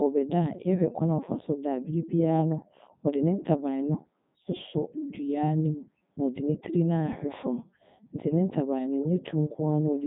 ɔɔbɛda a, yɛhwɛ kwane a ɔfa so da a, bere biaa no ɔde ne ntaban no sosɔ dua no mu na ɔde ne ti no aahwehwɛ fam nti ne ntaban no nnyɛ tu nko aa na ɔde